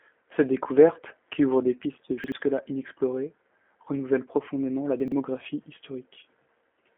Cette découverte, qui ouvre des pistes jusque-là inexplorées, renouvelle profondément la démographie historique.